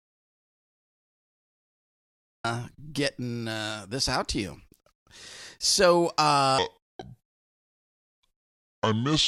uh, getting uh, this out to you. So, uh, I missed